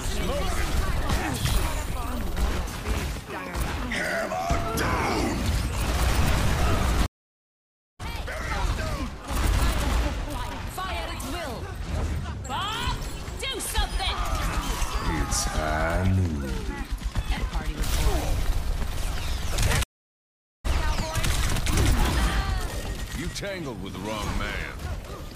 tangled with the wrong man.